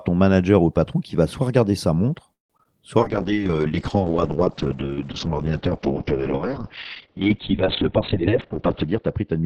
ton manager ou patron qui va soit regarder sa montre, soit regarder euh, l'écran en haut à droite de, son ordinateur pour repérer l'horaire, et qui va se pincer les lèvres pour pas te dire t'as pris ta